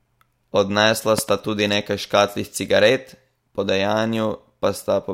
Odnesla sta tudi nekaj škatlic cigaret, po dejanju pa sta